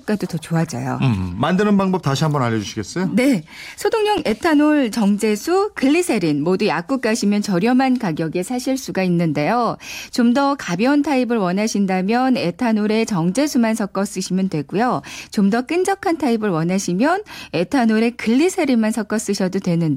효과도 더 좋아져요. 음, 만드는 방법 다시 한번 알려주시겠어요? 네. 소독용 에탄올, 정제수, 글리세린 글리세린 모두 약국 가시면 저렴한 가격에 사실 수가 있는데요. 좀 더 가벼운 타입을 원하신다면 에탄올에 정제수만 섞어 쓰시면 되고요. 좀 더 끈적한 타입을 원하시면 에탄올에 글리세린만 섞어 쓰셔도 되는데요.